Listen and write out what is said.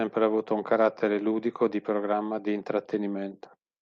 sempre avuto un carattere ludico di programma di intrattenimento.